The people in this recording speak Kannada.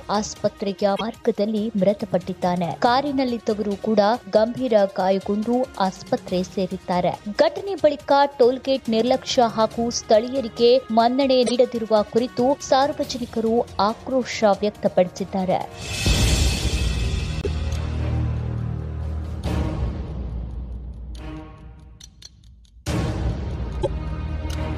ಆಸ್ಪತ್ರೆಯ ಮಾರ್ಗದಲ್ಲಿ ಮೃತಪಟ್ಟಿದ್ದಾನೆ ಕಾರಿನಲ್ಲಿದ್ದವರು ಕೂಡ ಗಂಭೀರ ಗಾಯಗೊಂಡು ಆಸ್ಪತ್ರೆ ಸೇರಿದ್ದಾರೆ ಘಟನೆ ಬಳಿಕ ಟೋಲ್ ನಿರ್ಲಕ್ಷ್ಯ ಹಾಗೂ ಸ್ಥಳೀಯರಿಗೆ ಮನ್ನಣೆ ನೀಡದಿರುವ ಕುರಿತು ಸಾರ್ವಜನಿಕರು ಆಕ್ರೋಶ ವ್ಯಕ್ತಪಡಿಸಿದ್ದಾರೆ